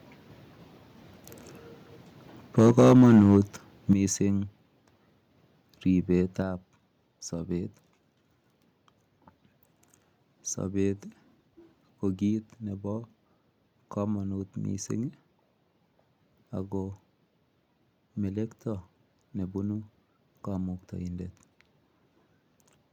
bo komonuut mising ribeet ab sobeet, sapet iih ko kiit nebo komonut mising ago melekto nebunu komuktoindet,